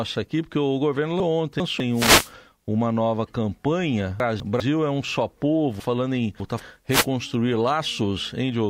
aqui, porque o governo lançou ontem um, uma nova campanha. Brasil é um só povo, está falando em reconstruir laços, hein, Diogo?